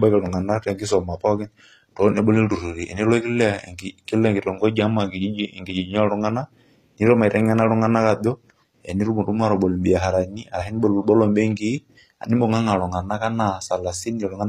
iltunganak tenkisum pookin, neboli iltururi tenelo kila enkijiji enkitongoji ooltunganak netum aitenken iltunganak ajo, enitumtumu aabal imbiasharani ashu ibolibolo imbenkii nebunganga iltunganak enaa salasini enaa